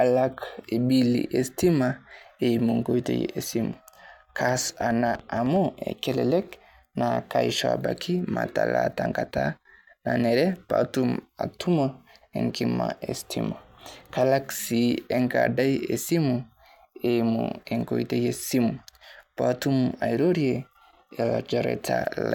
alaak biil e stimaa eimu nkotoi e simu. Kaas ana amu ekelelek naa kaishoo abaki matalaa taa nkaata naneree paatum atumo enkimaa e stimaa. Kalaak si enkadaai e simu eimuu enkaata e simu paa atum airorie ekarita